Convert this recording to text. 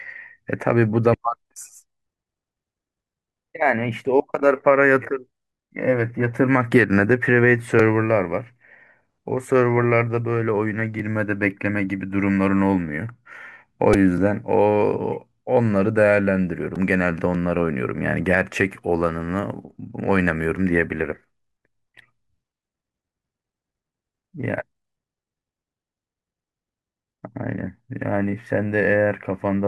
E tabii bu da yani işte o kadar para yatır, evet yatırmak yerine de private serverlar var. O serverlarda böyle oyuna girmede bekleme gibi durumların olmuyor. O yüzden o onları değerlendiriyorum. Genelde onları oynuyorum. Yani gerçek olanını oynamıyorum diyebilirim. Ya aynen. Yani sen de eğer kafanda